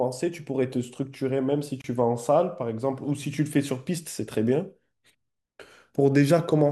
commencer, tu pourrais te structurer même si tu vas en salle, par exemple, ou si tu le fais sur piste, c'est très bien. Pour déjà commencer